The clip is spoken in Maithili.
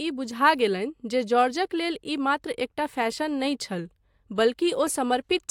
ई बुझा गेलनि जे जॉर्जक लेल ई मात्र एकटा फैशन नहि छल, बल्कि ओ समर्पित